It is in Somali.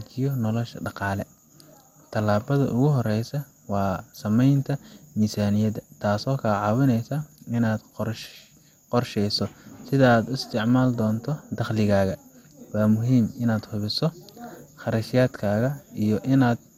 hagaajiyo noloshiisa dhaqaale. Tallaabada ugu horeysa waa sameynta miisaaniyad, taasoo kaa caawinaysa inaad qorsheyso sida aad u isticmaali doonto dakhligaaga. Waa muhiim inaad hubiso kharashyadaaga iyo inaad